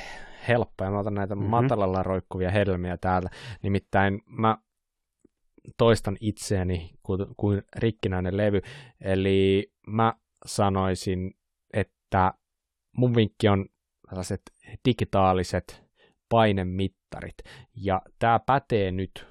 helppoja, mä otan näitä mm-hmm. matalalla roikkuvia hedelmiä täältä. Nimittäin mä toistan itseäni kuin, kuin rikkinäinen levy. Eli mä sanoisin, että mun vinkki on tällaiset digitaaliset painemittarit. Ja tämä pätee nyt